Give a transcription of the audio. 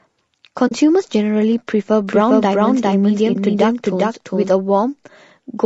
consumers generally prefer brown diamonds in medium to dark tones with a warm